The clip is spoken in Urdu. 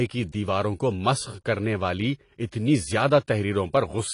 کی دیواروں کو مسخ کرنے والی اتنی زیادہ تحریروں پر غصے